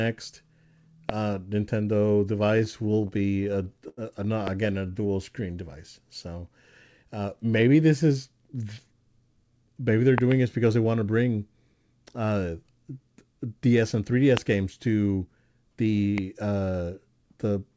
next uh, Nintendo device will be a, a, a again a dual screen device. So uh, maybe this is maybe they're doing this because they want to bring uh, DS and 3DS games to the uh, the